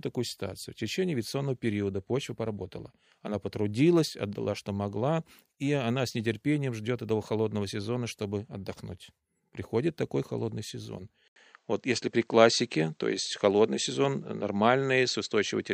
такую ситуацию. В течение вегетационного периода почва поработала. Она потрудилась, отдала, что могла, и она с нетерпением ждет этого холодного сезона, чтобы отдохнуть. Приходит такой холодный сезон. Вот если при классике, то есть холодный сезон, нормальный, с устойчивым